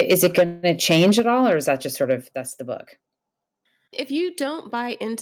th- is it going to change at all, or is that just sort of that's the book? If you don't buy into